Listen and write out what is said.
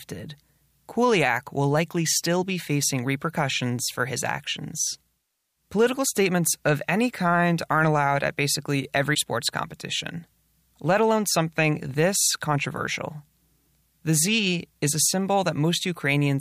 lifted, Kuliak will likely still be facing repercussions for his actions. Political statements of any kind aren't allowed at basically every sports competition, let alone something this controversial. The Z is a symbol that most Ukrainians